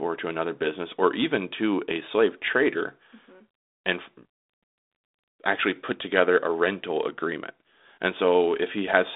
or to another business or even to a slave trader mm-hmm. and f- actually put together a rental agreement and so if he has